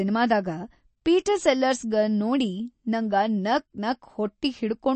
ಸಿನಿಮಾದಾಗ Peter ಸೆಲ್ಲರ್ಸ್‌ಗ್ ನೋಡಿ ನಂಗ ನಕ್‌ನಕ್‌ ಹೊಟ್ಟಿಹಿಡ್ಕೊಂಡ್ತು